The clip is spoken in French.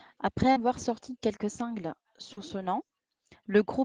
Après avoir sorti quelques singles sous ce nom, le groupe